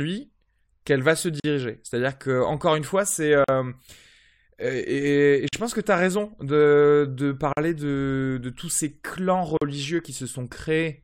lui qu'elle va se diriger. C'est-à-dire que, encore une fois, c'est et, je pense que tu as raison de, parler de, tous ces clans religieux qui se sont créés